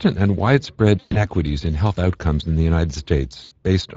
and widespread inequities in health outcomes in the United States based